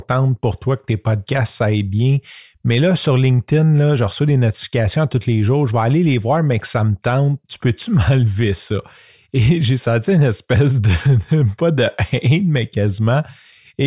contente pour toi que tes podcasts ça bien. Mais là, sur LinkedIn, là, je reçois des notifications tous les jours. Je vais aller les voir, mais que ça me tente. Tu peux-tu m'enlever ça? Et j'ai senti une espèce de, pas de haine, mais quasiment. Et